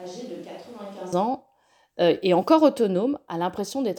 âgée de 95 ans et euh, encore autonome, a l'impression d'être